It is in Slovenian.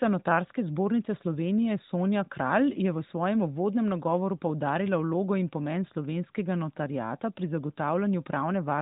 Notarske zbornice Slovenije Sonja Kralj je v svojem uvodnem nagovoru poudarila vlogo in pomen slovenskega notariata pri zagotavljanju pravne